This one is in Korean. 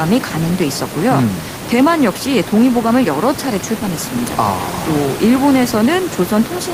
간행돼 있었고요. 음. 대만 역시 동의보감을 여러 차례 출판했습니다. 아. 또 일본에서는 조선